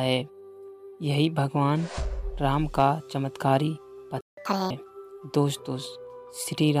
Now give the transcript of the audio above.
है यही भगवान राम का चमत्कारी पत्थर है दोस्तों श्री